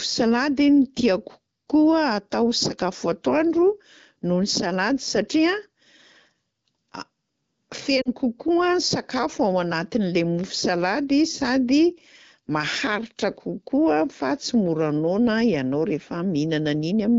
salady no tiako kokoa atao sakafo atoandro noho ny salady satria a- feno kokoa ny sakafo ao anatin'le mofo salady sady maharitra kokoa fa tsy mora noana ianao rehefa mihinana an'iny amin'ny